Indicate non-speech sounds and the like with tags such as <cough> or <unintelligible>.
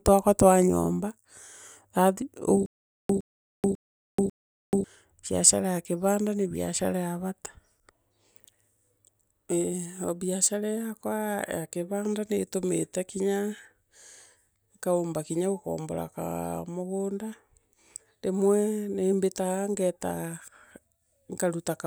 twakwa twa nyomba <unintelligible> biashara ya kibanda ni biashara ya bata eei biashara ii yakwa kibanda niitumite nkaumba kinya gukombora kamugunda rimwe nimbitaa ngaitaa nkaruta